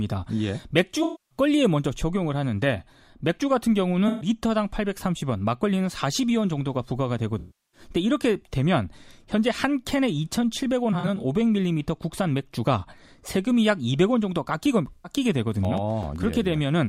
겁니다. 예. 맥주와 막걸리에 먼저 적용을 하는데 맥주 같은 경우는 리터당 830원, 막걸리는 42원 정도가 부과가 되거든요. 근데 이렇게 되면 현재 한 캔에 2,700원 하는 500ml 국산 맥주가 세금이 약 200원 정도 깎이게 고깎이 되거든요. 아, 그렇게 예. 되면은